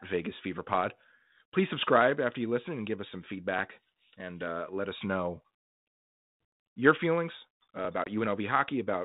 Vegas Fever Pod. Please subscribe after you listen and give us some feedback and uh, let us know your feelings uh, about UNLV hockey, about